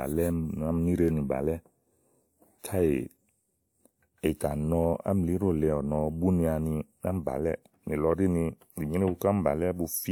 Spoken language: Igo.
bàlɛ́ mi, ɔmi níɖe nì bàlɛ́ káèè ìtà nɔ ámìlíɖo ɔ̀nɔ búni ani ámì bàlɛ́ɛ, níìlɔ ɖí ni ì nyréwu ni kɔ ámì bàlé bu